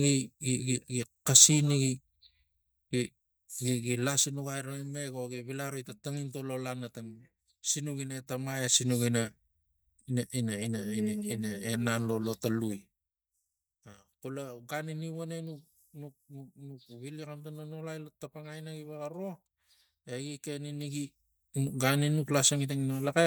gi- gi- gi xasi ina gi- gi- gi lasinukaroi mek e o gi vila roi tang tanginto lo lana tang sinuk ina eta ma e sinuk ina- ina- ina enan lo- lo ta lui. A xulagan ini nuk vili nuk- nuk- nuk vili xan tang nonolai lo taptapangai ina egi vexa ro egi ken ini gan ina nuk lasangi ta ngalaxex